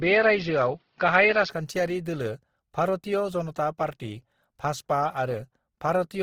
बे रायजोआव गाहाय राजखान्थियारि दोलो भारतीय जनता पार्टी (भाजपा) आरो भारतीय